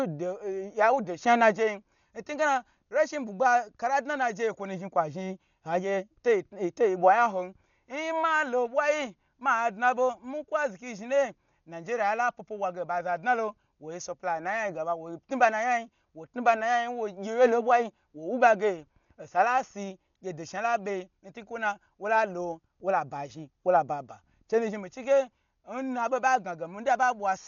wuvudo shna naje yin ntu ge na reshi bugba ka ladna najeyinkwo nu zhni kwa to yiy bwa yan hon ee malo bwa yi ma dna bo n miku aziki zhni nnaye najeria lo pwo pwo bwa ge oba za dna lo woi suply gaba na yan yi wo tnu ba nayan yiwo gye wye lo bwayi wo wu ba ge sa lasi gye do sha la be ntuge wo la lo wola ba zhi wo la ba ba che nu zhi mi chi ge nnabo ba ga ge mida ba bwa